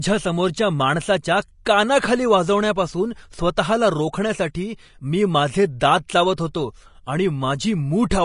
माझ्यासमोरच्या माणसाच्या कानाखाली वाजवण्यापासून स्वतःला रोखण्यासाठी मी माझे दात चावत होतो आणि माझी मूठ